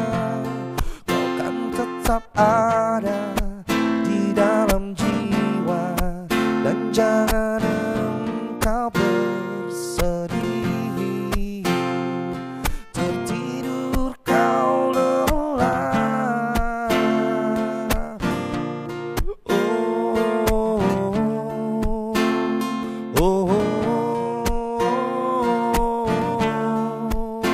nossa área.